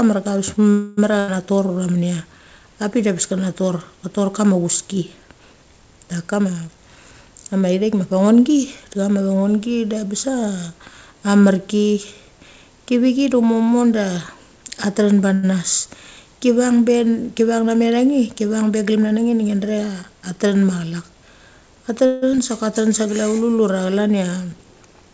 marka, bes mamar cha then na tur ura menia, a pik da bes ken na tor, ka tor kama uski. Da kama ithek ma panungi, da chama vanungi de bes a amamar ki, kivithi do choke momo da a tethin bechanas. Kivung be glem na na nge da ngia drem cha tethin machalek, atethin sok atethin sa glaululu ura chlan cha